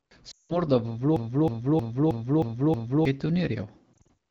morda v vlogi nekaj turnirjev?